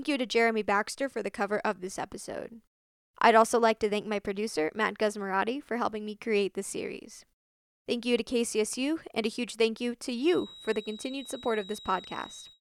you to Jeremy Baxter for the cover of this episode. I'd also like to thank my producer, Matt Guzmarati, for helping me create this series. Thank you to KCSU, and a huge thank you to you for the continued support of this podcast.